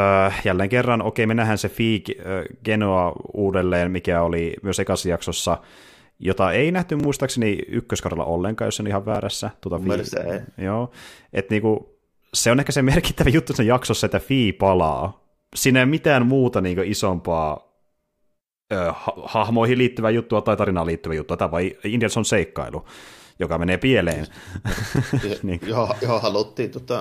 äh, jälleen kerran, okei, me nähdään se Fiik äh, Genoa uudelleen, mikä oli myös ekassa jaksossa, jota ei nähty muistaakseni ykköskaudella ollenkaan, jos on ihan väärässä. Tuota Mielestäni ei. Joo, niin kuin, se on ehkä se merkittävä juttu sen jaksossa, että Fi palaa. Siinä ei mitään muuta niinku isompaa äh, hahmoihin liittyvää juttua tai tarinaan liittyvää juttua, tai vai Indians on seikkailu joka menee pieleen. niin. Joo, joo, haluttiin tota,